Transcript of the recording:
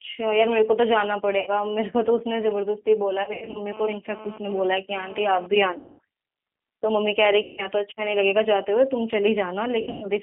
अच्छा यार मेरे को तो जाना पड़ेगा मेरे को तो उसने जबरदस्ती बोला मेरी मम्मी को इनफेक्ट उसने बोला है कि आंटी आप भी आना तो मम्मी कह रही तो अच्छा नहीं लगेगा जाते हुए तुम चली जाना लेकिन हल्दी